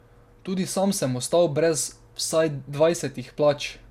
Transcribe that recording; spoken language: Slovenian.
Tudi sam sem ostal brez vsaj dvajsetih plač.